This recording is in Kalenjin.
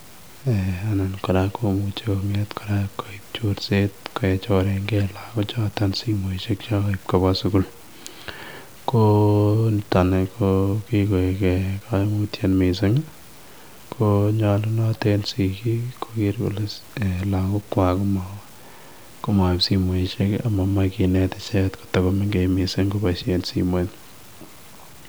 ii anan kora komuchei koib chorset kechorengei lagook chotoon simoisiek che kaib kobwaa sugul ko nitoon ii ko kigoek kaimutiet missing ii ko nyalunaat eng sikisiet koger kole lagook kwaak koma in simoisiek ak mamachei kinet ichegeet kotakomengech missing kobaisheen simoit